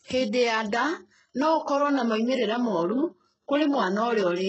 hĩndĩ ya nda no ũkorwo na maũmĩrĩra moru kũrĩ mwana ũrĩa ũrĩ